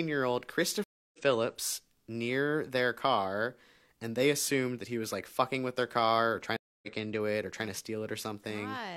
year old Christopher Phillips near their car, and they assumed that he was like fucking with their car or trying break into it or trying to steal it or something. God.